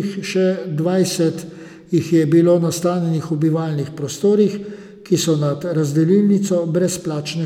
še dvajset jih je bilo nastanjenih v bivalnih prostorih, ki so nad razdelilnico brezplačne